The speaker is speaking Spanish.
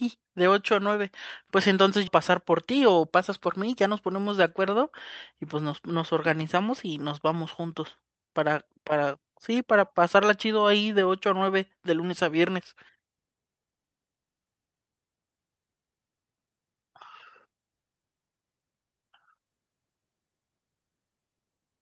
de 8 a 9. Pues entonces pasar por ti o pasas por mí, ya nos ponemos de acuerdo y pues nos, nos organizamos y nos vamos juntos para, para, sí, para pasarla chido ahí de 8 a 9, de lunes a viernes.